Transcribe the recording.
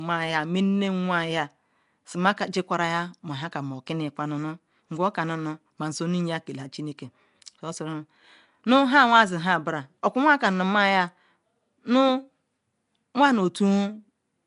mennemwam yin sol mensiquaral ma han kam okini okanu ma nsoron ya kelachinek oka nu han wonzi bra okwanu akwa okanu nu won